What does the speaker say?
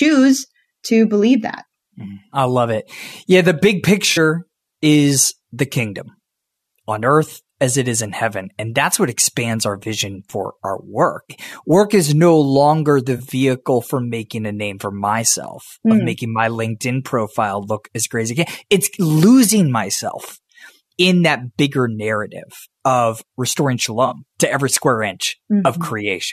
choose to believe that. Mm-hmm. I love it. Yeah, the big picture is the kingdom on earth as it is in heaven. And that's what expands our vision for our work. Work is no longer the vehicle for making a name for myself, mm. of making my LinkedIn profile look as great as it can. It's losing myself in that bigger narrative of restoring shalom to every square inch mm-hmm. of creation